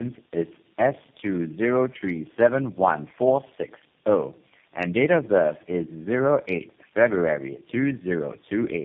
is S two zero three seven one four six O and date of birth is zero eight February two zero two